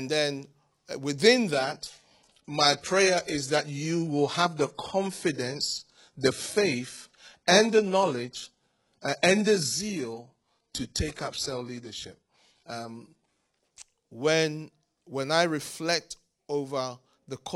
then uh, within that, my prayer is that you will have the confidence the faith and the knowledge uh, and the zeal to take up cell leadership. Um, when, when I reflect over the